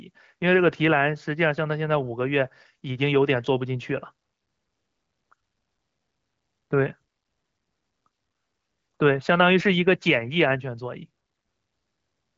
椅，因为这个提篮实际上像它现在五个月已经有点坐不进去了。对对，相当于是一个简易安全座椅。